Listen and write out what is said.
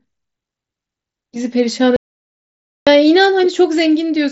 Bizi perişan Yani inan hani çok zengin